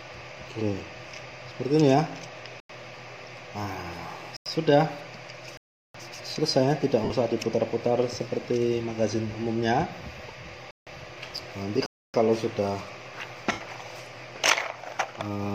Oke, seperti ini ya. Nah, sudah selesai, tidak usah diputar-putar seperti magazin umumnya. Nanti kalau sudah